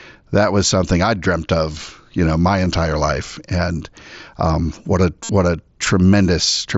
that was something I would dreamt of you know my entire life and um, what a what a tremendous